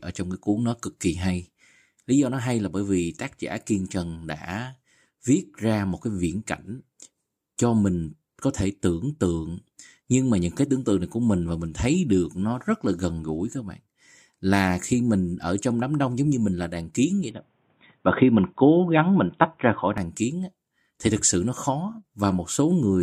ở trong cái cuốn nó cực kỳ hay lý do nó hay là bởi vì tác giả kiên trần đã viết ra một cái viễn cảnh cho mình có thể tưởng tượng nhưng mà những cái tưởng tượng này của mình và mình thấy được nó rất là gần gũi các bạn là khi mình ở trong đám đông giống như mình là đàn kiến vậy đó và khi mình cố gắng mình tách ra khỏi đàn kiến thì thực sự nó khó và một số người